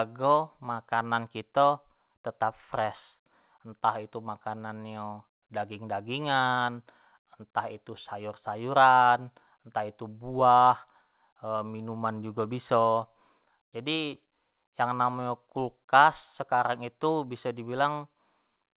menjago makanan kito tetap fresh, entah itu makanannyo daging-dagingan, entah itu sayur-sayuran. entah itu buah, minuman jugo biso, jadi yang namonyo kulkas sekarang itu biso dibilang